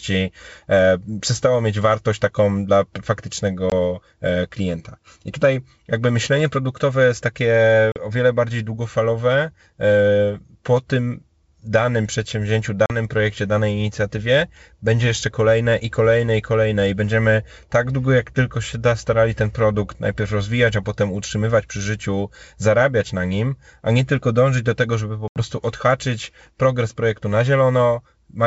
e, przestało mieć wartość taką dla faktycznego e, klienta. I tutaj jakby myślenie produktowe jest takie o wiele bardziej długofalowe, e, po tym danym przedsięwzięciu, danym projekcie, danej inicjatywie będzie jeszcze kolejne i kolejne i kolejne i będziemy tak długo jak tylko się da starali ten produkt najpierw rozwijać, a potem utrzymywać przy życiu, zarabiać na nim, a nie tylko dążyć do tego, żeby po prostu odhaczyć progres projektu na zielono,